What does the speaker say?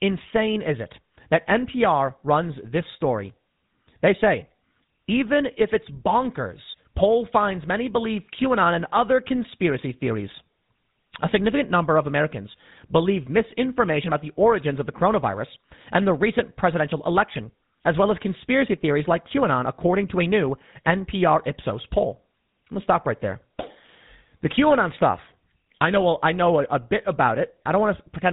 insane is it that NPR runs this story? They say, even if it's bonkers, poll finds many believe QAnon and other conspiracy theories. A significant number of Americans believe misinformation about the origins of the coronavirus and the recent presidential election as well as conspiracy theories like QAnon, according to a new NPR Ipsos poll. I'm going to stop right there. The QAnon stuff, I know, I know a, a bit about it. I don't want to pretend